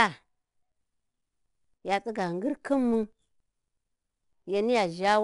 уa tsiga ngir khin mun yaniya ʒha